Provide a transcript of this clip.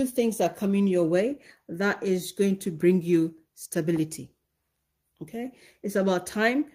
things are coming your way that is going to bring you stability. Okay? It's about time